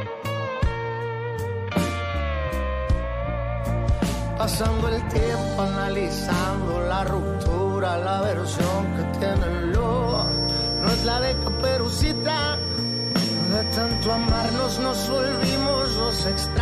pasando el tiempo analizando la ruptura, la versión que tiene los no es la de Caperucita. De tanto amarnos nos volvimos los